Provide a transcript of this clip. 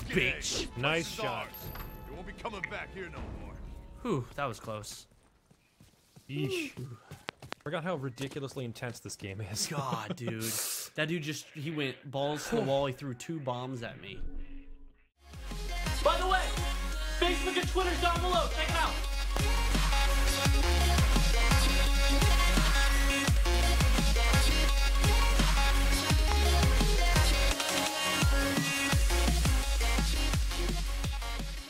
bitch! Nice shot. You won't be coming back here no more. Whew, that was close. Yeesh. Forgot how ridiculously intense this game is. God, dude. That dude just, he went balls to the wall. He threw two bombs at me. By the way, Facebook and Twitter's down below. Check it out.